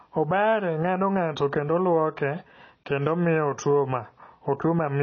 Obare ng'ado ng'ato kendo luoke ,kendo miyo Otuoma ,otuoma